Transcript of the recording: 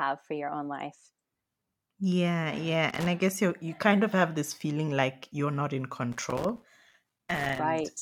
have for your own life yeah yeah and i guess you you kind of have this feeling like you're not in control and right